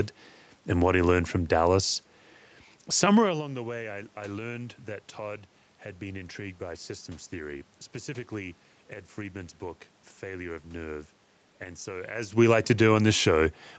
and what he learned from Dallas. Somewhere along the way, I, I learned that Todd had been intrigued by systems theory, specifically Ed Friedman's book, Failure of Nerve. And so, as we like to do on this show,